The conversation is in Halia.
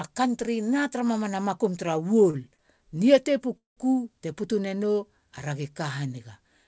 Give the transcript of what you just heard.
community na tara mamana makum tara world. niatei puku te putu nano aragi ka haniga.